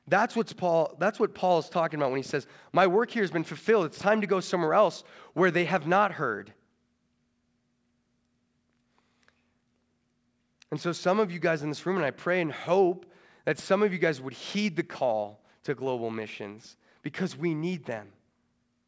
That's, what's Paul, that's what Paul is talking about when he says, My work here has been fulfilled. It's time to go somewhere else where they have not heard. And so, some of you guys in this room, and I pray and hope that some of you guys would heed the call to global missions because we need them.